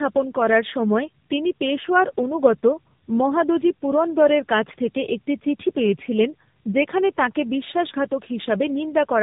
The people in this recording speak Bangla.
স্থাপন করার সময় তিনি পেশোয়ার অনুগত মহাদজি পুরন্দরের কাছ থেকে একটি চিঠি পেয়েছিলেন, যেখানে তাঁকে বিশ্বাসঘাতক হিসাবে নিন্দা করা